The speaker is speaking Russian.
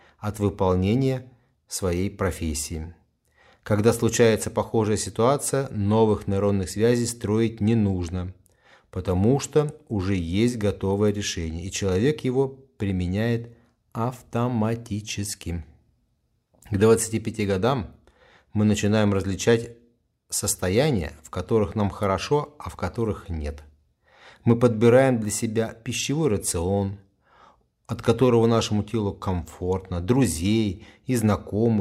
от выполнения своей профессии. Когда случается похожая ситуация, новых нейронных связей строить не нужно, потому что уже есть готовое решение, и человек его применяет автоматически. К 25 годам мы начинаем различать состояния, в которых нам хорошо, а в которых нет. Мы подбираем для себя пищевой рацион, от которого нашему телу комфортно, друзей и знакомых,